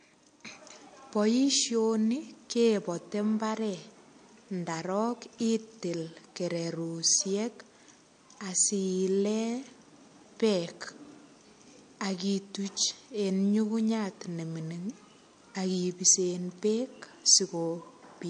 Boisioni kepati imbaret ndarok itil kererusiek asi ilee bek ak ituch eng nyungunyat ne mining ii ak ipisen beek sigopit.